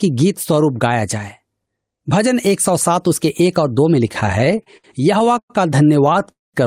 गीत स्वरूप गाया जाए भजन 107 उसके एक और दो में लिखा है यहवा का धन्यवाद